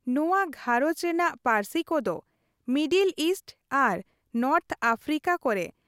ᱱᱚᱣᱟ ᱜᱷᱟᱨᱚᱸᱡᱽ ᱨᱮᱱᱟᱜ ᱯᱟ.ᱨᱥᱤ ᱠᱚ ᱫᱚ ᱢᱤᱰᱤᱞ ᱤᱥᱴ ᱟᱨ ᱱᱚᱨᱛᱷ ᱟᱯᱷᱨᱤᱠᱟ ᱠᱚᱨᱮ